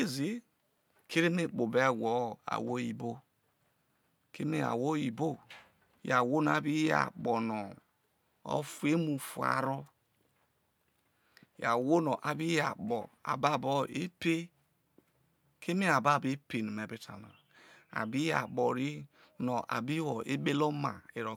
ziezi kere me kpobo ahwo ewho oyibo keme ahwo oyibo yo ahwo no abi you akpo no o fuemu fuaro ahioo no a you akpo ababo epe keme ababo epe no me be ta na a bi you akpo ral no a bi ro wo ekpehre omaa roke